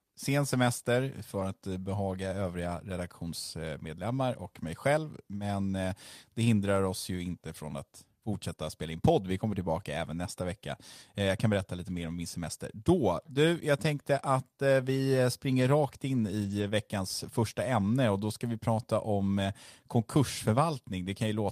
sen semester för att eh, behaga övriga redaktionsmedlemmar och mig själv. Men eh, det hindrar oss ju inte från att fortsätta spela in podd. Vi kommer tillbaka även nästa vecka. Eh, jag kan berätta lite mer om min semester då. Du, jag tänkte att eh, vi springer rakt in i veckans första ämne och då ska vi prata om eh, konkursförvaltning. Det kan ju